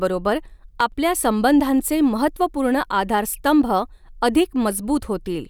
त्याचबरोबर, आपल्या संबंधांचे महत्वपूर्ण आधार स्तंभ अधिक मजबूत होतील.